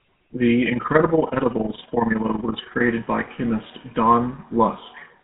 The "Incredible Edibles" formula was created by chemist Don Lusk.